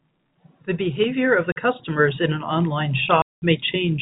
The behavior of the customers in an online shop may change